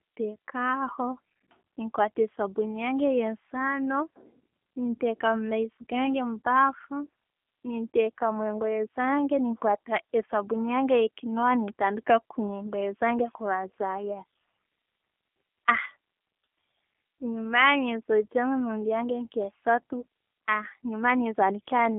nembitekamu, aho. Nekwata sabuuni yange eya nsano, nentekamu amaizi gange mubafu, nentekamu engoye zange. Nenkwata esabbuni yange, nentandika kukunya engoye zange zayeera nemara nenzogyamu emirindi yange nke esaatu nemara nenzanika